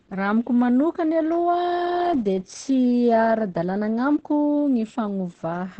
Raha amiko manokana aloha de tsy ara-dàlana agnamiko ny fagnovaha